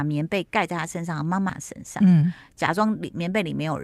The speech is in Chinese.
棉被盖在他身上，妈妈他身上，嗯，假装里棉被里没有